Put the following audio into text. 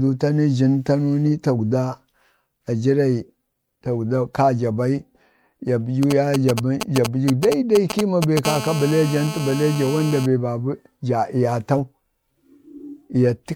du tanu ni tagwda a jirci tagdwa kaja bai ya baɗyu yaye ya bəɗyu dai dai kiima be kaka ablejanə, ta baleeja be babə ya iyatau ya ti